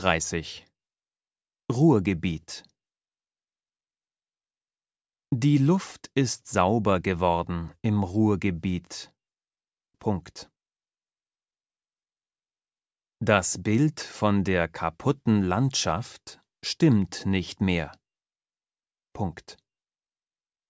34 Ruhrgebiet Die Luft ist sauber geworden im Ruhrgebiet. Punkt. Das Bild von der kaputten Landschaft stimmt nicht mehr. Punkt.